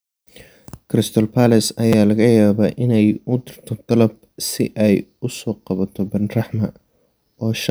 Crystal Palace ayaa laga yaabaa inay u dirto dalab si ay u soo qabato Benrahma, oo shaan